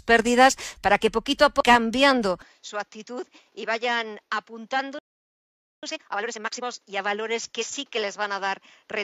pérdidas, para que poquito a cambiando su actitud y vayan apuntándose a valores en máximos y a valores que sí que les van a dar